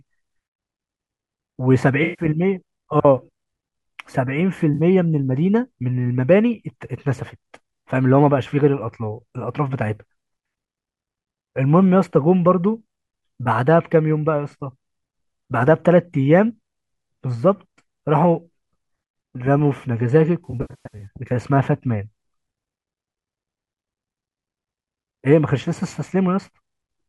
و70% اه 70% من المدينه من المباني ات- اتنسفت فاهم اللي هو ما بقاش فيه غير الاطلاف الاطراف بتاعتها المهم يا اسطى جم برضو بعدها بكام يوم بقى يا اسطى بعدها بثلاث ايام بالظبط راحوا رموا في ناجازاكي القنبله الثانيه اللي كان اسمها فاتمان ايه ما كانش لسه استسلموا يا اسطى